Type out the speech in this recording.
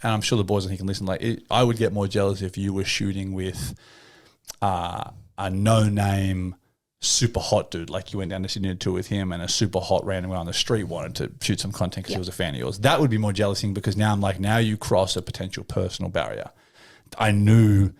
and I'm sure the boys I think can listen. Like it, I would get more jealous if you were shooting with uh, a no name super hot dude. Like you went down to Sydney to tour with him, and a super hot random guy on the street wanted to shoot some content because he was a fan of yours. That would be more jealousing because now I'm like, now you cross a potential personal barrier. I knew